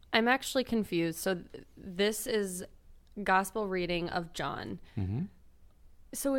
I'm actually confused. So th- this is gospel reading of John. Mm-hmm. So